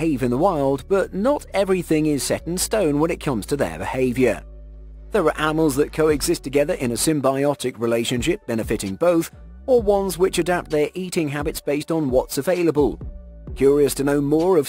behave in the wild, but not everything is set in stone when it comes to their behaviour. There are animals that coexist together in a symbiotic relationship benefiting both, or ones which adapt their eating habits based on what's available. Curious to know more of